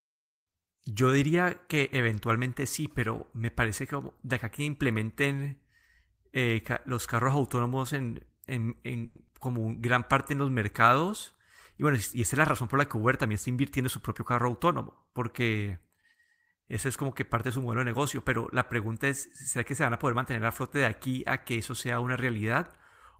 Yo diría que eventualmente sí, pero me parece que de acá que implementen eh, los carros autónomos en, en, como gran parte en los mercados. Y bueno, y esa es la razón por la que Uber también está invirtiendo en su propio carro autónomo, porque ese es como que parte de su modelo de negocio. Pero la pregunta es, ¿será que se van a poder mantener a flote de aquí a que eso sea una realidad?